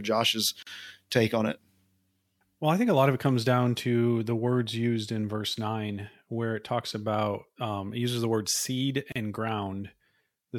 josh's take on it well, I think a lot of it comes down to the words used in verse 9, where it talks about, um, it uses the word seed and ground, the